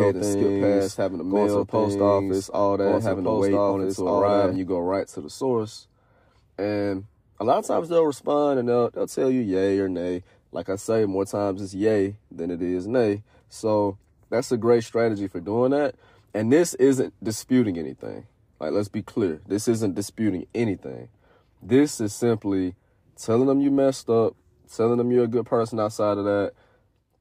ahead and skip past having to mail things, going to the post office, all that, having to wait on it to arrive, and you go right to the source. And a lot of times they'll respond and they'll, they'll tell you yay or nay. Like I say, more times it's yay than it is nay. So that's a great strategy for doing that. And this isn't disputing anything. Like, let's be clear. This isn't disputing anything. This is simply telling them you messed up, telling them you're a good person outside of that,